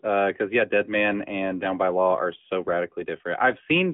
Because uh, yeah, Dead Man and Down by Law are so radically different. I've seen